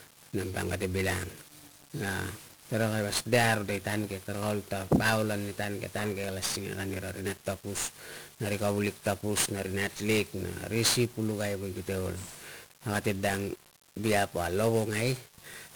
nambang kate bilang na tarata mas de aro nei tan ke. Taraka ol ta paul nei tan ke. Tan ke kala singak anira ri nat tapus na ri kavulik tapus na ri natlik na ri si pulakai we kite ol. A kate dang behalf a lovongai